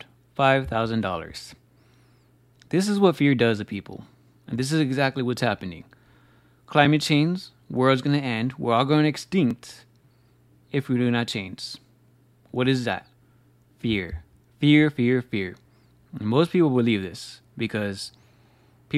$5,000. This is what fear does to people, and this is exactly what's happening. Climate change, world's gonna end, we're all going extinct if we do not change. What is that? Fear. Fear, fear, fear. And most people believe this because people